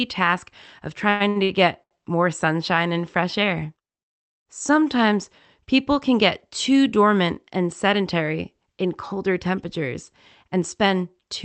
task of trying to get more sunshine and fresh air. Sometimes people can get too dormant and sedentary in colder temperatures and spend too